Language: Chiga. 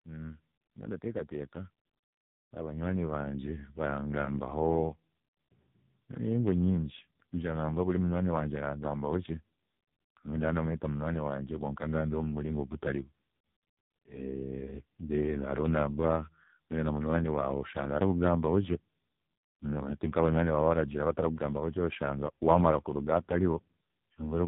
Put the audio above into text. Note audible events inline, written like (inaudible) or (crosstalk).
Nyowe ndateekateeka ngu banywaani bangye barangambaho mumiringo mingi, tikugira ngu buri munywaani wangye arangambaho gye, nyowe ndaba ndamweta munywaani wangye kwonka angambeho omumuringo gutarigwe. (hesitation) Then Hariho nangwa omunywaani waawe araba arakugambaho gye, hati nkabanywaani baawe abatarakugambaho gye wamara kurugaho baraba